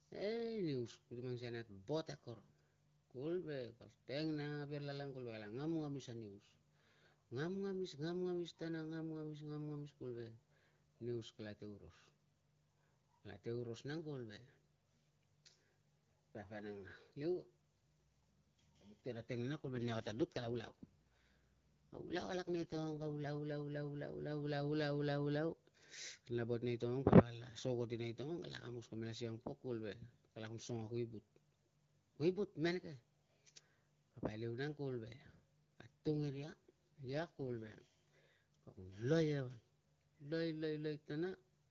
E ningus, ku te mang sikei a nat bot akorong, kuvul ve ka teng nang a ngavia lalanul kuvul ve ka ngam ngamis na ningus. Ngamngamis, ngamngamis tana, ngamngamis, ngamngamis kuvul ve ningus kalate oros. Kalate oros nang kuvul ve papa nang kan liu, kala buk teng nina velai ninia ka tadut kala ulau, ulau alak nei tongong. Ka ulau, ulau, ulau, ulau, ulau, ulau, ulau, ulau, ulau kala buat nei tongong. Papa kala so kati nei tongong. Kala kamus kamela siang pok kuvul ve kala kun songo na kuivut. Kuivut, me neke. Paliu nang kuvul ve ka atung iria, ria kuvul ve ka loi ia, loi, loi tana,